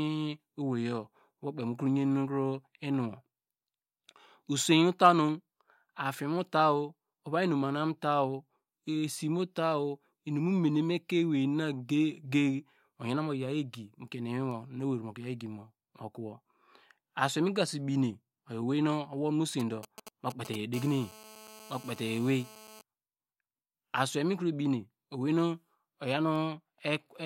iwine ewei yor do mu yen inu inuwo, oswei mu ta nu ofieny mu ta, ovai inum mahinem mu tai, esimu ta, inum nu mu mene mu ekein ewei na ge- ge, oyan oko nu mu yaw egi mu kiene iwiwu nu oweivi vi mu yaw egi mu kowo. aswei nu mi gasi bine, oyor owei nu owolem uswei du mo kpei tei edegineny mu kpetei ewei, aswei nu mi kro bine owei nu oyan